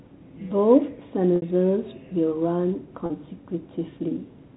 both sentences will run consecutively